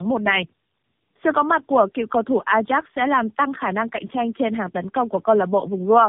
1 này. Sự có mặt của cựu cầu thủ Ajax sẽ làm tăng khả năng cạnh tranh trên hàng tấn công của câu lạc bộ vùng Rua.